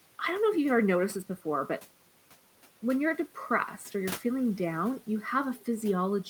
I don't know if you've ever noticed this before, but when you're depressed or you're feeling down, you have a physiology